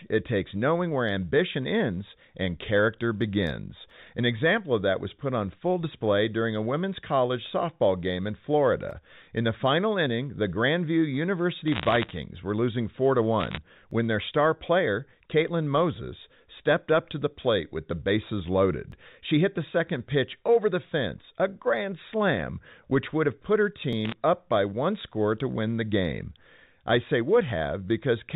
It takes knowing where ambition ends and character begins. An example of that was put on full display during a women's college softball game in Florida. In the final inning, the Grandview University Vikings were losing 4 to 1 when their star player, Caitlin Moses, stepped up to the plate with the bases loaded. She hit the second pitch over the fence, a grand slam, which would have put her team up by one score to win the game. I say would have because